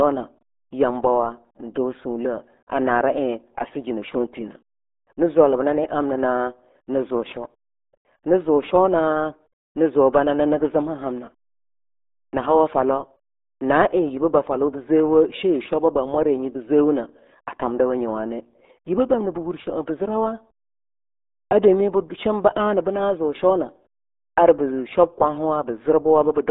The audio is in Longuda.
nugana yambawa eing dau sunleh aa nara eing a sijine shwotineh nizwalab nani amnina ni zu shwa ni zu sheaw na ni zu ba nani niggi zimhahamna nii hawa falau a eing yibebe falau bii zewe shei shwababa mwaryayanyi bii zewine a thamdawanyi ani yi bebanna bii wur shwoeing bii zirawa a damii bii shim bii ana bina zushwona ar bii shwab kwa tiwa bii zirbuwa ba bii